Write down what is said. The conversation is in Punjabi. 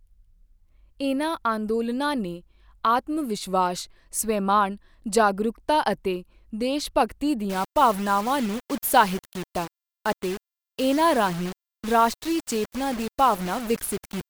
ਇਨ੍ਹਾਂ ਅੰਦੋਲਨਾਂ ਨੇ ਆਤਮ ਵਿਸ਼ਵਾਸ ਸਵੈਮਾਣ ਜਾਗਰੂਕਤਾ ਅਤੇ ਦੇਸ਼ਭਗਤੀ ਦੀਆਂ ਭਾਵਨਾਵਾਂ ਨੂੰ ਉਤਸ਼ਾਹਿਤ ਕੀਤਾ ਅਤੇ ਇਨ੍ਹਾਂ ਰਾਹੀਂ ਰਾਸ਼ਟਰੀ ਚੇਤਨਾ ਦੀ ਭਾਵਨਾ ਵਿਕਸਤ ਕੀਤੀ।